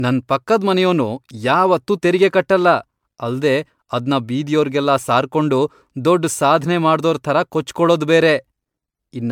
ನನ್ ಪಕ್ಕದ್ ಮನೆಯೋನು ಯಾವತ್ತೂ ತೆರಿಗೆ ಕಟ್ಟಲ್ಲ, ಅಲ್ದೇ ಅದ್ನ ಬೀದಿಯೋರ್ಗೆಲ್ಲ ಸಾರ್ಕೊಂಡು ದೊಡ್ಡ್ ಸಾಧ್ನೆ ಮಾಡ್ದೋರ್ ಥರ ಕೊಚ್ಕೊಳೋದ್ ಬೇರೆ..